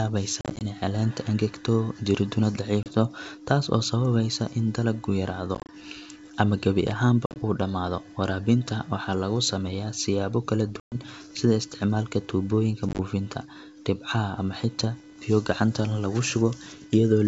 bilaabaysaa inay caleenta engegto jiriduna daciifto taas oo sababaysa in dalaggu yaraado ama gebi ahaanba uu dhammaado warabinta waxaa lagu sameeyaa siyaabo kala duwan sida isticmaalka tuubooyinka buufinta, dhibcaha ama xitaa biyo gacanta lagu shubo iyadoo